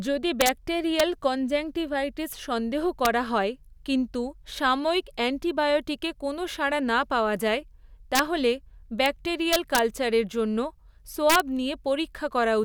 যদি bacterial conjunctivitis সন্দেহ করা হয়, কিন্তু সাময়িক অ্যান্টিবায়োটিকে কোনও সাড়া না পাওয়া যায়, তাহলে ব্যাক্টেরিয়াল কালচারের জন্য, সোয়াব নিয়ে পরীক্ষা করা